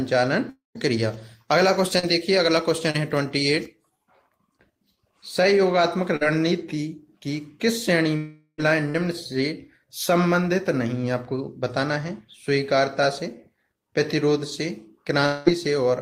संचालन प्रक्रिया अगला क्वेश्चन देखिए अगला क्वेश्चन है ट्वेंटी एट सहयोगात्मक रणनीति की किस श्रेणी महिलाएं निम्न से संबंधित नहीं आपको बताना है स्वीकारता से प्रतिरोध से क्रांति से और